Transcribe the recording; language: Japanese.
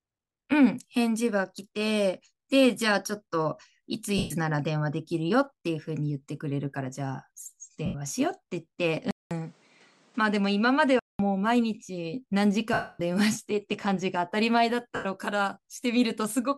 うん、返事は来て、で、じゃあちょっと、いついつなら電話できるよっていうふうに言ってくれるから、じゃあ電話しようって言って、うん、まあでも今まではもう毎日何時間電話してって感じが当たり前だったのからしてみるとすご